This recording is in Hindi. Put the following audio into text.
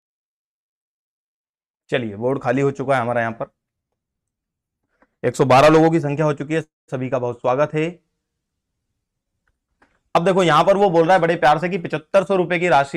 चलिए बोर्ड खाली हो चुका है हमारा यहाँ पर 112 लोगों की संख्या हो चुकी है सभी का बहुत स्वागत है अब देखो यहां पर वो बोल रहा है बड़े प्यार से कि पिछहत्तर सौ रुपए की राशि